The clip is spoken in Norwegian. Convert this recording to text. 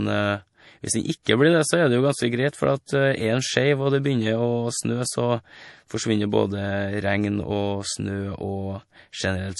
hvis den ikke blir det, så er det jo ganske greit, fordi at er den skeiv og det begynner å snø, så forsvinner jo både regn og snø og generelt